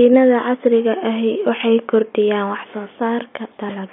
Mashiinnada casriga ahi waxay kordhiyaan wax soo saarka dalagga.